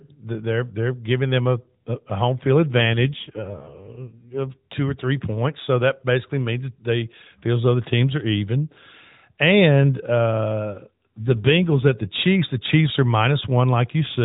they're they're giving them a, a home field advantage uh, of two or three points. So that basically means they feel as though the teams are even. And uh, the Bengals at the Chiefs. The Chiefs are minus one, like you